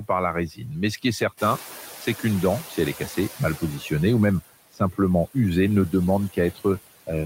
par la résine. Mais ce qui est certain, c'est qu'une dent, si elle est cassée, mal positionnée ou même simplement usée, ne demande qu'à être